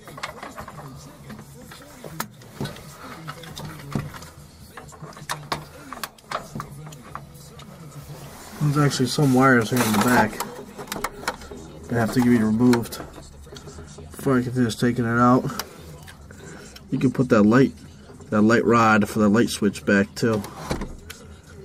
There's actually some wires here in the back. that have to be removed before I can finish taking it out, you can put that light, that light rod for the light switch back too.